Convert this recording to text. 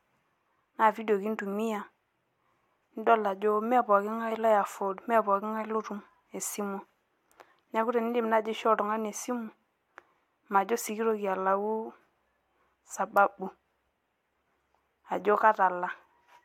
naa video kintumia nidol ajo mme poki ng`ae lo afford, mme poki ng`ae otum esimu. Niaku tenidip naaji aishoo pooki ng`ae esimu, majo sii kitoki alau sababu ajo katala.